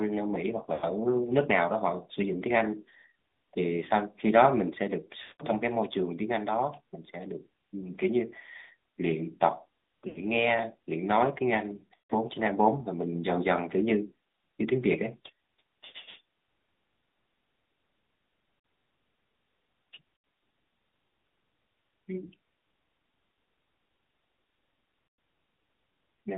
ở Mỹ hoặc là ở nước nào đó họ sử dụng tiếng Anh thì sau khi đó mình sẽ được sống trong cái môi trường tiếng Anh đó mình sẽ được ừ, kiểu như luyện tập luyện nghe luyện nói tiếng Anh bốn trên hai mươi bốn là mình dần dần kiểu như như tiếng Việt ấy Ừ.